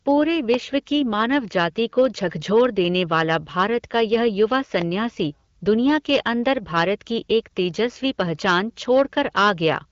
पूरे विश्व की मानव जाति को झकझोर देने वाला भारत का यह युवा सन्यासी दुनिया के अन्दर भारत की एक तेजस्वी पहचान छोड़ कर आ गया।